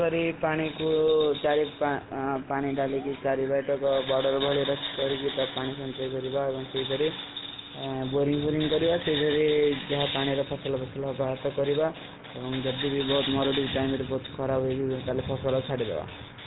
କରୀ, ପାନି କୋ ଚାରୀ ପାନୀ ଡାଲୀ କୀ, ଚାରୀ ଭାଈ କା ବାଡା।